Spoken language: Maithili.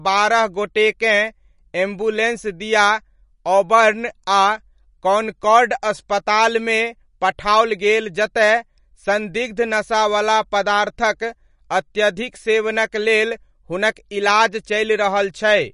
बारह गोटेकेँ एम्बुलेन्स दिआ ऑबर्न आ कॉनकॉर्ड अस्पतालमे पठाओल गेल जतय सन्दिग्ध नशावला पदार्थक अत्यधिक सेवनक लेल हुनक इलाज चलि रहल छै।